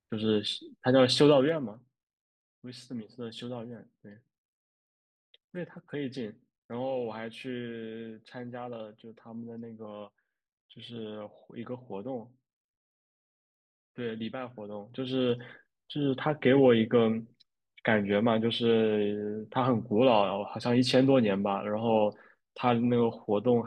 就是它叫修道院嘛，威斯敏斯特修道院，对，因为它可以进。然后我还去参加了就他们的那个就是一个活动，对，礼拜活动就是就是他给我一个感觉嘛，就是它很古老，好像一千多年吧，然后它那个活动